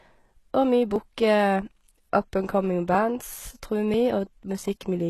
Og vi booker up and coming bands, tror vi, og d musikk vi